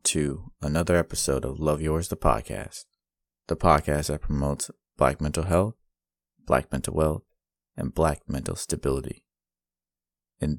to another episode of Love Yours, the podcast, the podcast that promotes black mental health, black mental wealth, and black mental stability. And